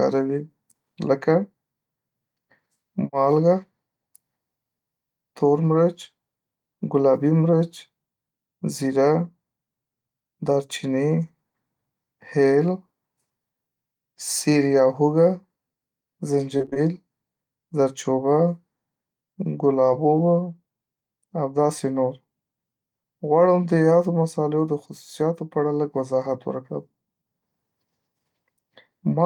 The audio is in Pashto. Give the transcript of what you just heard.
کاروي لکه مالګه، مالګه، تورمرچ، ګلابي مرچ، زیره، دار چیني، هیل، سیر یا هوږه، زنجبیل، زردچوبه، ګلاب اوبه، او داسي نورغواړم د یادومصالحو د خصوصیاتو په اړه لږ وضاحت ورکړم.